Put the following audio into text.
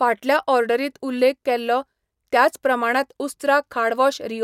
फाटल्या ऑर्डरींत उल्लेख केल्लो त्याच प्रमाणात उस्त्रा खाड वॉश